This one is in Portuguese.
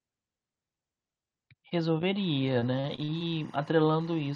Resolveria, né? E atrelando isso